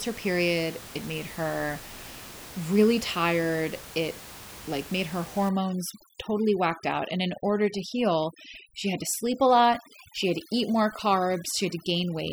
her period it made her really tired it like made her hormones totally whacked out and in order to heal she had to sleep a lot she had to eat more carbs she had to gain weight